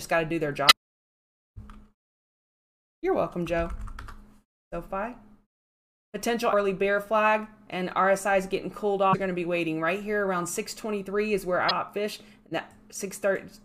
just got to do their job. You're welcome, Joe. SoFi. Potential hourly bear flag and RSI is getting cooled off. are going to be waiting right here around 623 is where I top fish. And that 632